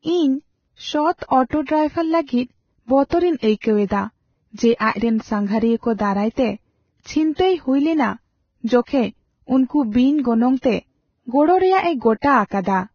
ᱤᱧ ᱥᱚᱛ ᱚᱴᱚ ᱰᱨᱟᱭᱵᱷᱟᱨ ᱞᱟᱹᱜᱤᱫ ᱵᱚᱛᱚᱨᱤᱧ ᱟᱹᱭᱠᱟᱹᱣ ᱮᱫᱟ ᱡᱮ ᱟᱡᱨᱮᱱ ᱥᱟᱸᱜᱷᱟᱨᱤᱭᱟᱹ ᱠᱚ ᱫᱟᱨᱟᱭᱛᱮ ᱪᱷᱤᱱᱛᱟᱹᱭ ᱦᱩᱭ ᱞᱮᱱᱟ ᱡᱚᱠᱷᱮᱡ ᱩᱱᱠᱩ ᱵᱤᱱ ᱜᱚᱱᱚᱝᱛᱮ ᱜᱚᱲᱚ ᱨᱮᱭᱟᱜᱼᱮ ᱜᱚᱴᱟ ᱟᱠᱟᱫᱟ ᱾